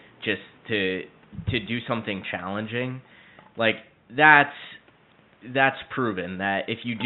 just to to do something challenging. Like that's that's proven that if you